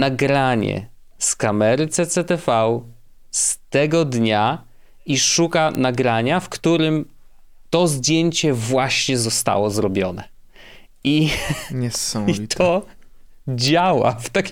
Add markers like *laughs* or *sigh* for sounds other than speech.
nagranie z kamery CCTV z tego dnia i szuka nagrania, w którym to zdjęcie właśnie zostało zrobione. I, Niesamowite. *laughs* I to działa w takim